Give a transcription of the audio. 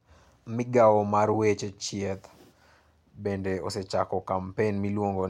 Migawo mar Weche Thieth bende osechako kampen miluongo